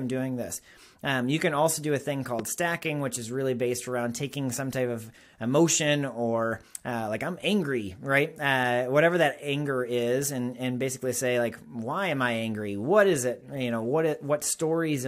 I'm doing this. Um, you can also do a thing called stacking, which is really based around taking some type of emotion or uh, like I'm angry, right? Uh, whatever that anger is, and and basically say like, why am I angry? What is it? You know, what it, what stories